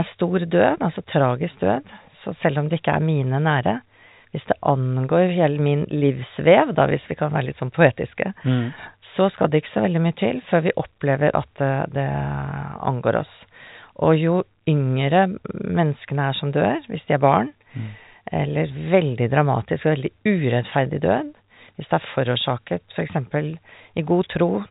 stor død, altså tragisk død, så selv om det ikke er mine nære, hvis det angår hele min livsvev, da hvis vi kan være litt sånn poetiske, mm. så skal det ikke så veldig mye til før vi opplever at det, det, angår oss. Og jo yngre menneskene er som dør, hvis de er barn, mm eller veldig dramatisk og veldig urettferdig død. Hvis det er forårsaket f.eks. For i god tro